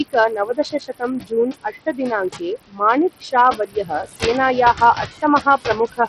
नवदशशतं जून् अष्ट दिनाङ्के माणिक् शा वर्यः सेनायाः अष्टमः प्रमुखः